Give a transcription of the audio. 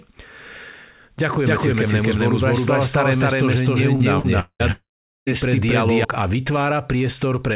Ďakujeme cirkevnému zboru Bratislava Staré mesto, že neúnavne hľadá pre dialog a vytvára priestor pre